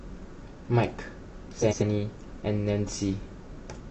Mike Sannie and Nancy